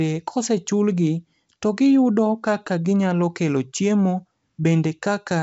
kosechulgi to giyudo kaka ginyalo kelo chiemo, bende kaka